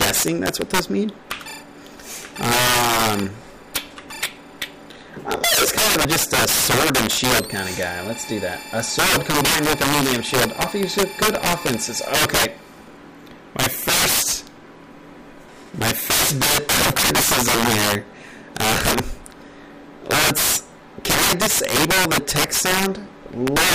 guessing that's what those mean. Um, I'm always kind of a, just a sword and shield kind of guy. Let's do that. A sword combined with a medium shield offers you good offenses. Okay. My first, my first bit of criticism here. Um, let's. Can I disable the text sound? Lordy.